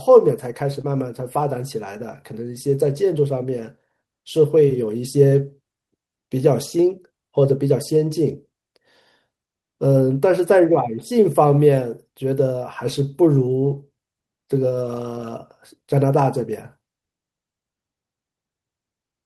后面才开始慢慢才发展起来的。可能一些在建筑上面是会有一些比较新或者比较先进，嗯，但是在软性方面，觉得还是不如这个加拿大这边，